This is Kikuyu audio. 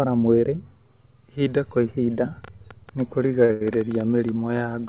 mwĩrĩ ihinda kwa ihinda ni kũgiragĩrĩria mĩrimũ ya ngoro.